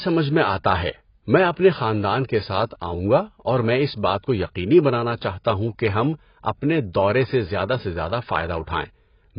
سمجھ میں آتا ہے۔ میں اپنے خاندان کے ساتھ آؤں گا اور میں اس بات کو یقینی بنانا چاہتا ہوں کہ ہم اپنے دورے سے زیادہ سے زیادہ فائدہ اٹھائیں۔